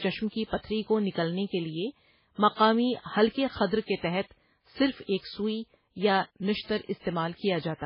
چشم کی پتھری کو نکلنے کے لیے مقامی ہلکے خدر کے تحت صرف ایک سوئی یا نشتر استعمال کیا جاتا